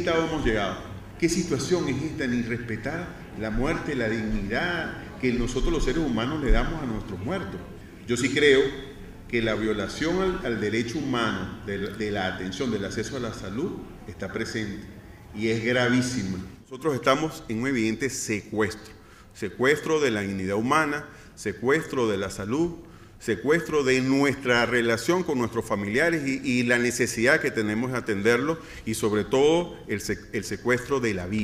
estado hemos llegado? ¿Qué situación es esta en irrespetar la muerte, la dignidad que nosotros los seres humanos le damos a nuestros muertos? Yo sí creo que la violación al, derecho humano de la, atención, del acceso a la salud, está presente y es gravísima. Nosotros estamos en un evidente secuestro, secuestro de la dignidad humana, secuestro de la salud, secuestro de nuestra relación con nuestros familiares y, la necesidad que tenemos de atenderlos y sobre todo el secuestro de la vida.